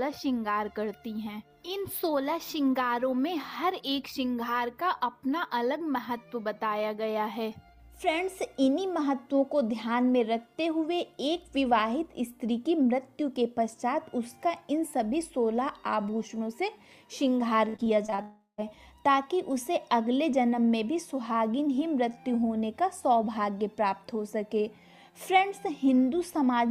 श्रृंगार करती हैं इन सोलह श्रृंगारों में हर एक श्रृंगार का अपना अलग महत्व बताया गया है फ्रेंड्स इन्हीं महत्वों को ध्यान में रखते हुए एक विवाहित स्त्री की मृत्यु के पश्चात उसका इन सभी सोलह आभूषणों से श्रृंगार किया जाता है ताकि उसे अगले जन्म में भी सुहागिन ही मृत्यु होने का सौभाग्य प्राप्त हो सके फ्रेंड्स हिंदू समाज